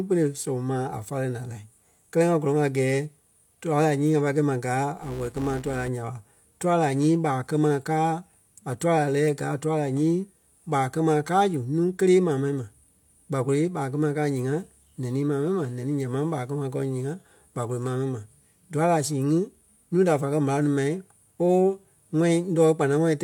nuu-kpune sɔn maa a fáleŋ la lai kɛlɛ ŋa gɔ́lɔŋ a gɛɛ dûa laa nyii ŋa pai kɛi ma gáa a wɛli-kɛ-ma tua laa nya ɓa, túa láa nyii ɓaa kɛ maa káa a tua láa lɛ́lɛɛ gaa a tua láa nyii ɓaa kɛ ma káa zu núu kélee maa mɛni ma. Kpakolo ɓaa kɛ ma káa ǹyee-ŋa nɛnî maa mɛni ma nɛnî nyaŋ máŋ ɓaa kɛ ma kɔɔ ǹyee-ŋa kpakolo maa mɛni ma. Dua láa sii ŋí núu da fa kɛ̀ marâa nuu mai ooo wɔ́i tɔɔ kpanaŋɔɔi e